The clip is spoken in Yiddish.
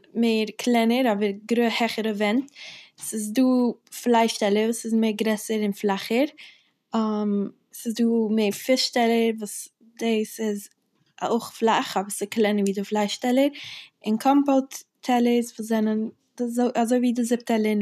מער קלענער אבער גרע- העכערע ווענט, ס'איז דא פלייש טעלערס וואס איז מער גרעסער און פלאכער, ס'איז דא מער פיש טעלערס וואס דאס איז א- אויך פלאך אבער ס'איז קלענער ווי די פלייש טעלער, און קאמפאוט טעלערס וואס זענען די אזוי ווי די זופ טעלער נאר